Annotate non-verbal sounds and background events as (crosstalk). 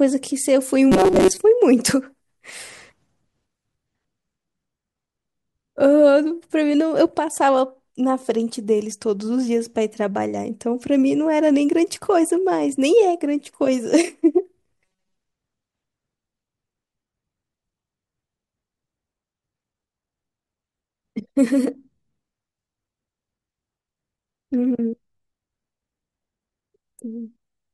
coisa que se eu fui uma vez foi muito. (laughs) Ah, pra mim não, eu passava na frente deles todos os dias pra ir trabalhar. Então pra mim não era nem grande coisa mais, nem é grande coisa. (laughs) Uhum.